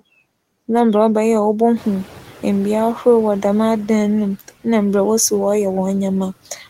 na mbrɛ ͻbɛyɛ a obohu mbea ahorow wͻ dɛm adan no mu nna mbrɛ wosi yɛ hͻn ndzɛmba.